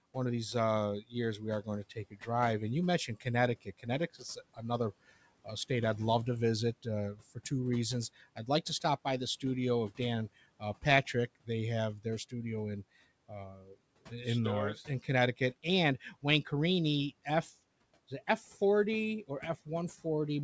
one of these uh, years we are going to take a drive. And you mentioned Connecticut. Connecticut's another uh, state I'd love to visit uh, for two reasons. I'd like to stop by the studio of Dan uh, Patrick. They have their studio in uh, in North uh, in Connecticut, and Wayne Carini F. Is it F40 or F140